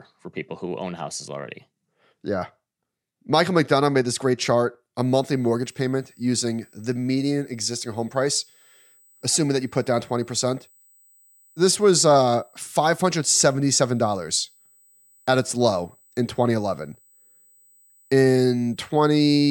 for people who own houses already. Yeah. Michael McDonough made this great chart a monthly mortgage payment using the median existing home price, assuming that you put down 20%. This was uh, $577 at its low in 2011. In